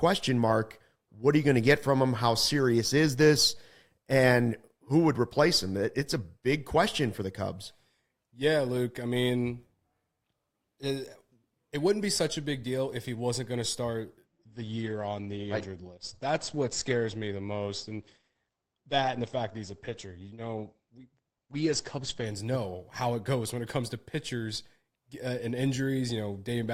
question mark. What are you going to get from him? How serious is this? And who would replace him? It's a big question for the Cubs. Yeah, Luke. I mean, it, it wouldn't be such a big deal if he wasn't going to start the year on the injured right. list. That's what scares me the most, and that and the fact that he's a pitcher. You know, we we as Cubs fans know how it goes when it comes to pitchers uh, and injuries. You know, dating